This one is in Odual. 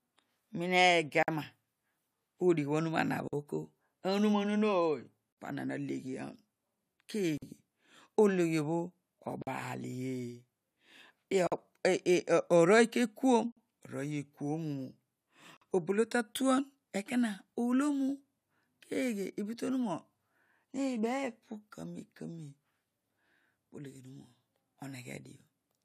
mega ma, non onon aoy pana na leghiah keeghe ologhiobo obaalko eeh arooy kekuon arooy ikumuny obolotatuan ekon olonu keghe obhotonuna negegb pukanen kanem pologhi onuma oneghe dio